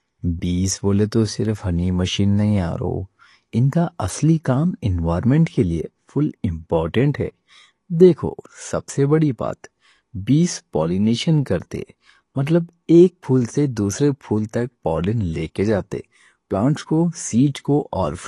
بیس بولے تو صرف ہنی مشین نہیں، ان کا اصلی کام انوائرمنٹ کے لیے فُل امپورٹنٹ دیکھو سب سے بڑی بات، بیس پولینیشن کرتے مطلب ایک پھول سے دوسرے پھول تک پولن لے کے جاتے پلانٹس کو سیڈ کو اور